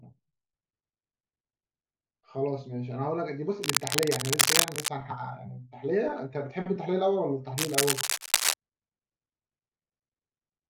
خلاص ماشي انا هقول لك دي بص دي التحليه احنا لسه ايه احنا لسه هنحقق يعني التحليه انت بتحب التحليه الاول ولا التحليه الاول